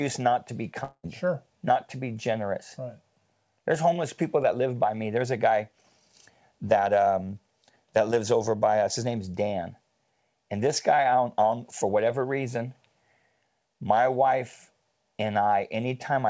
not to be kind, sure. not to be generous. Right. There's homeless people that live by me. There's a guy that um, that lives over by us. His name's Dan. And this guy, on, on for whatever reason, my wife and I, anytime